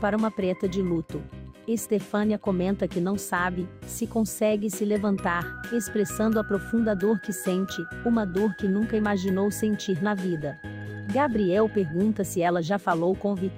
para uma preta de luto. Estefânia comenta que não sabe se consegue se levantar, expressando a profunda dor que sente, uma dor que nunca imaginou sentir na vida. Gabriel pergunta se ela já falou com